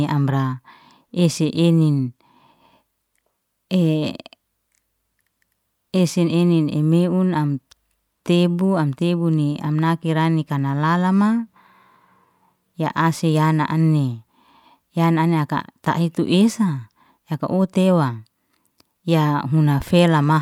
ya amra ese enin. esen enin emeun am tebu am tebu ni am naki rani karna lalama, ya ase yana ane, yaneaka ta etu esa, yaka u tewa, ya huna fela